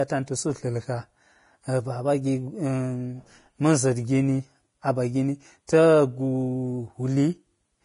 tantu sut dla̱lka a baba gi-a̱ ma̱n za̱t gini aba gini ta̱-gu hwuli